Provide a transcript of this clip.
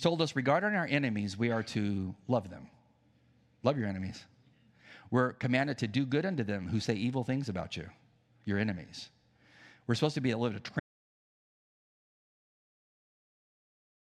told us regarding our enemies, we are to love them. Love your enemies. We're commanded to do good unto them who say evil things about you, your enemies. We're supposed to be able to live a enemies.